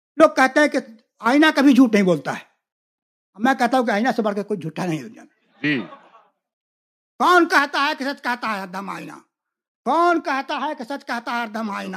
لوگ کہتے ہیں کہ آئینہ کبھی جھوٹ نہیں بولتا ہے میں کہتا ہوں کہ آئینہ سے بڑھ کے کوئی جھوٹا نہیں ہو جاتا جی۔ کون کہتا ہے کہ سچ کہتا ہے دم آئینہ کون کہتا ہے کہ سچ کہتا ہے اردھم آئینہ